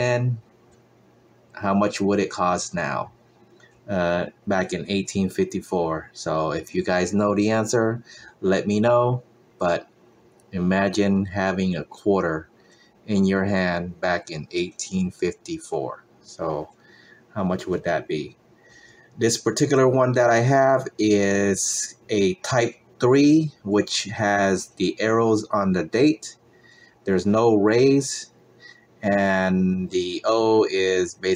then how much would it cost now uh, back in 1854 so if you guys know the answer let me know but imagine having a quarter in your hand back in 1854 so how much would that be this particular one that I have is a type 3 which has the arrows on the date there's no rays, and the O is